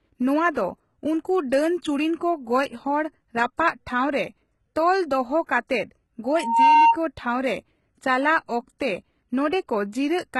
ᱱᱚᱣᱟ ᱫᱚ ᱩᱱᱠᱩ ᱰᱟᱹᱱᱼᱪᱩᱲᱤᱱ ᱠᱚ ᱜᱚᱪ ᱦᱚᱲ ᱨᱟᱯᱟᱜ ᱴᱷᱟᱶ ᱨᱮ ᱛᱚᱞ ᱫᱚᱦᱚ ᱠᱟᱛᱮᱫ ᱜᱚᱡ ᱡᱤᱭᱟᱹᱞᱤ ᱠᱚ ᱴᱷᱟᱶ ᱨᱮ ᱪᱟᱞᱟᱜ ᱚᱠᱛᱮ ᱱᱚᱸᱰᱮ ᱠᱚ ᱡᱤᱨᱟᱹᱜ